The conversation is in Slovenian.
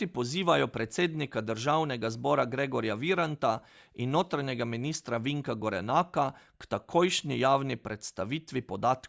pozivajo predsednika državnega zbora Gregorja Viranta in notranjega ministra Vinka Gorenaka k takojšnji javni predstavitvi podatkov